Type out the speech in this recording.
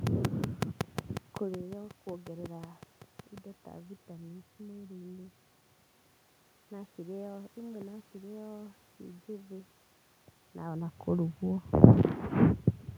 kũrĩo kuongerea indo ta vitamins mwĩrĩ-inĩ. No cirĩo, imwe no cirĩo ciĩ njĩthi, na o na kũrugwo.